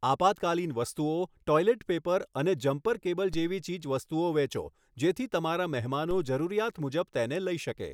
આપાતકાલીન વસ્તુઓ, toilet paper અને jumper cable જેવી ચીજવસ્તુઓ વેચો જેથી તમારા મહેમાનો જરૂરિયાત મુજબ તેને લઈ શકે.